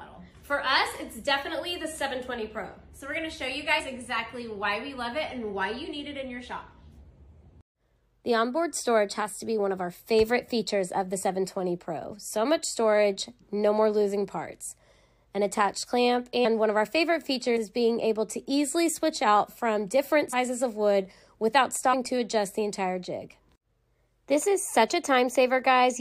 model? For us, it's definitely the 720 Pro. So we're gonna show you guys exactly why we love it and why you need it in your shop. The onboard storage has to be one of our favorite features of the 720 Pro. So much storage, no more losing parts. An attached clamp, and one of our favorite features is being able to easily switch out from different sizes of wood without stopping to adjust the entire jig. This is such a time saver, guys.